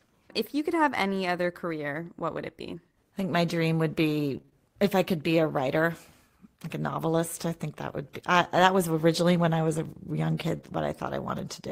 If you could have any other career, what would it be? I think my dream would be if I could be a writer, like a novelist. I think that would be, I, that was originally when I was a young kid what I thought I wanted to